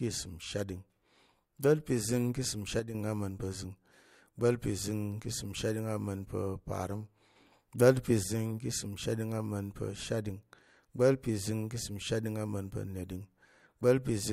ki isəm shatɗing, igba̱l pi zəng ki isəm shatɗing ama̱n pa̱ zəng, igba̱l pi zəng ki isəm shatɗing ama̱n pa̱ parəm, igba̱l pi zəng ki isəm shatɗing ama̱n pa̱ shatɗing, igba̱l pi zəng ki isəm shatɗing ama̱n pa̱ neɗing, igba̱l pi